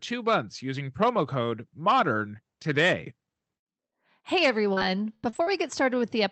two months using promo code MODERN today. Hey everyone! Before we get started with the